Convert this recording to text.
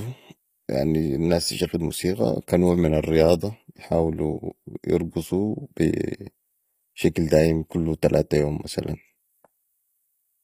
يعني الناس تشغل موسيقي كنوع من الرياضة يحاولويرقصو بي شكل دائم كلو تلاته يوم مثلا